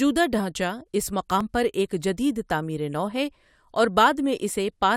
موجودہ ڈھانچہ اس مقام پر ایک جدید تعمیر نو ہے اور بعد میں اسے پارک